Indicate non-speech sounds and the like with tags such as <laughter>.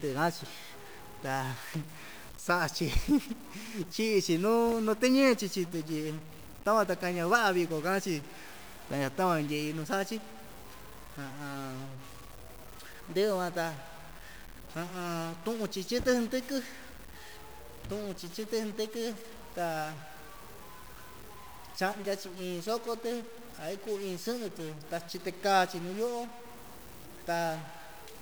kaꞌan‑chi ta <laughs> saꞌa‑chi <laughs> chiꞌi‑chi nuu nuu tɨñɨɨ‑chi chii‑tɨ tyi takuan ta kaña vaꞌa viko kaꞌan‑chi ta takuan ndyeꞌi nu saꞌa‑chi <hesitation> ndɨꞌɨ van ta <hesitation> tuꞌun‑chi chɨtɨ hndɨkɨ tuꞌun‑chi chɨtɨ hndɨkɨ ta chaꞌndya‑chi iin soko‑tɨ a ikuu iin sɨꞌɨn‑tɨ ta chitakaa‑chi nuu yoꞌo ta